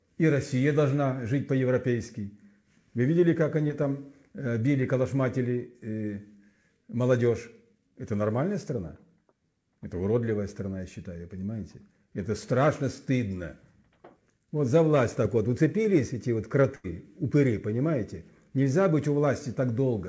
И Россия должна жить по-европейски. Вы видели, как они там э, били, калашматили э, молодежь? Это нормальная страна? Это уродливая страна, я считаю, понимаете? Это страшно стыдно. Вот за власть так вот уцепились эти вот кроты, упыри, понимаете? Нельзя быть у власти так долго.